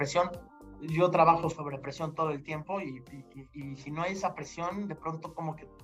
presión. Yo trabajo sobre presión todo el tiempo y, y, si no hay esa presión, de pronto como que